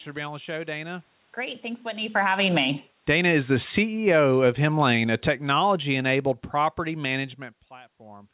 for being on the show, Dana. Great. Thanks, Whitney, for having me. Dana is the CEO of Hemlane, a technology enabled property management platform.